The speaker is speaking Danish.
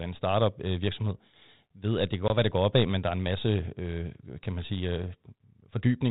eller en startup-virksomhed, øh, ved, at det kan godt være, det går opad, men der er en masse, øh, kan man sige, øh, fordybninger